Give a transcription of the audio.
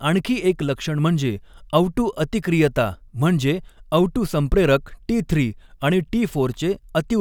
आणखी एक लक्षण म्हणजे अवटुअतिक्रियता, म्हणजे, अवटु संप्रेरक टी थ्री आणि टीफोरचे